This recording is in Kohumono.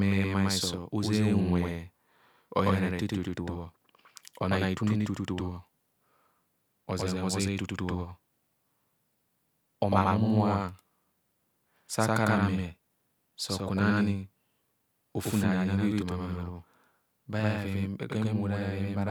bhe eyen bha hiso, oʒeng unwe, oyina reto etoto, onang ithune etoto ọ. Oʒeng huʒe etoto ọ. Onamumuma, sa aku ara ame so oku ngaani ofune hayina bha ethomam aruo. Bhaven gwem bhora bheven ba